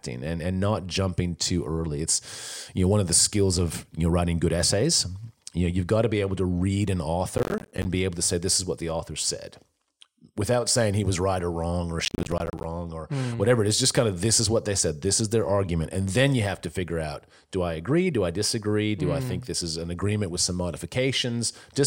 and, and not jumping too early. It's, you know, one of the skills of, you know, writing good essays, you know, you've got to be able to read an author and be able to say, this is what the author said without saying he was right or wrong or she was right or wrong or mm. whatever it is just kind of this is what they said this is their argument and then you have to figure out do i agree do i disagree do mm. i hmm. think this is an agreement with some modifications